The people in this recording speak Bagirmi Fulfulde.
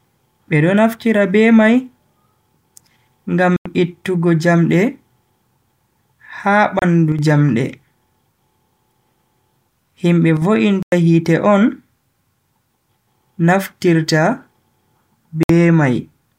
be do naftira be mai ngam ittugo jamde ha bandu jamde. himbe vo'inta hite on naftirta.